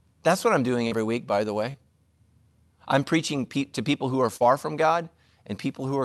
That's what I'm doing every week by the way. I'm preaching pe- to people who are far from God and people who are